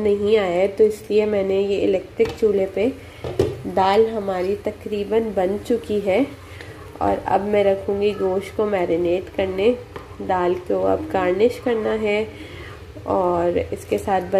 नहीं आया है तो इसलिए मैंने ये इलेक्ट्रिक चूल्हे पे दाल हमारी तकरीबन बन चुकी है और अब मैं रखूँगी गोश्त को मैरिनेट करने दाल को अब गार्निश करना है और इसके साथ